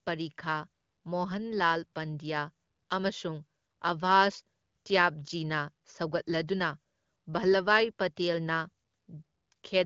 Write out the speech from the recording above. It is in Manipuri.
ꯄꯔꯤꯈ, ꯃꯣꯍꯟꯂꯥꯜ ꯄꯥꯟꯗ꯭ꯌ ꯑꯃꯁꯨꯡ ꯑꯕꯕꯥꯁ ꯇ꯭ꯌꯥꯕꯖꯤꯅ ꯁꯧꯒꯠꯂꯗꯨꯅ ꯚꯜꯂꯚꯚꯥꯏ ꯄꯇꯦꯜꯅ ꯈꯦꯗꯥ